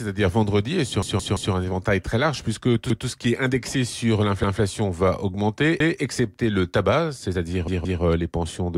c'est-à-dire vendredi, et sur un éventail très large, puisque tout ce qui est indexé sur l'inflation va augmenter, excepté le tabac, c'est-à-dire euh, les pensions de